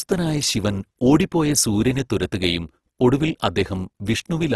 അസ്വസ്ഥനായ ശിവൻ ഓടിപ്പോയ സൂര്യനെ തുരത്തുകയും ഒടുവിൽ അദ്ദേഹം വിഷ്ണുവിൽ